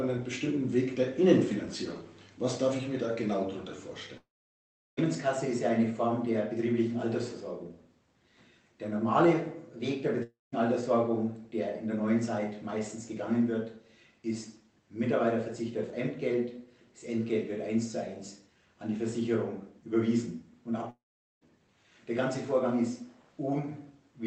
einen bestimmten Weg der Innenfinanzierung. Was darf ich mir da genau darunter vorstellen? Unternehmenskasse ist ja eine Form der betrieblichen Altersversorgung. Der normale Weg der betrieblichen Altersversorgung, der in der neuen Zeit meistens gegangen wird, ist Mitarbeiter verzichtet auf Entgelt. Das Entgelt wird eins zu eins an die Versicherung überwiesen und abgeführt. Der ganze Vorgang ist unwiderrufbar,